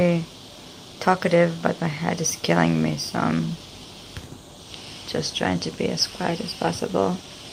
talkative, but my head is killing me, so I'm just trying to be as quiet as possible.